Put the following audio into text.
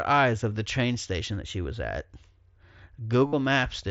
eyes of the train station that she was at. Google Maps it